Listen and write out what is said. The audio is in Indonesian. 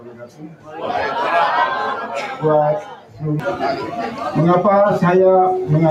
mengapa saya